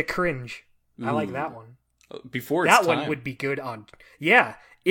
Cringe. Ooh. I like that one. Uh, before that time. one would be good on. Yeah,